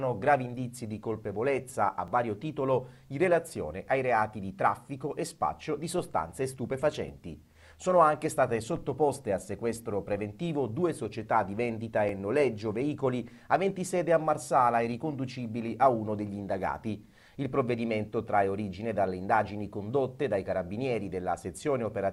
gravi indizi di colpevolezza a vario titolo in relazione ai reati di traffico e spaccio di sostanze stupefacenti confacenti. Sono anche state sottoposte a sequestro preventivo due società di vendita e noleggio veicoli aventi sede a Marsala e riconducibili a uno degli indagati. Il provvedimento trae origine dalle indagini condotte dai carabinieri della sezione operativa